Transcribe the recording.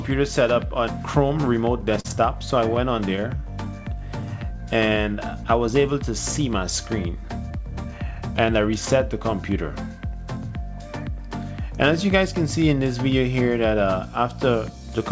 computer set up on Chrome remote desktop so I went on there and I was able to see my screen and I reset the computer. And as you guys can see in this video here that uh, after the